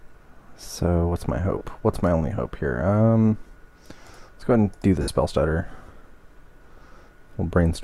so what's my hope? What's my only hope here? Um go ahead and do the spell stutter. We'll brainstorm